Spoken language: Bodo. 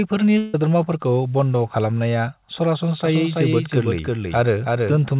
बैफोरनि सोद्रोमाफोरखौ बन्द' खालामनाया सरासनस्रायै जोबोद गोरलै आरो दोन्थुमनायाव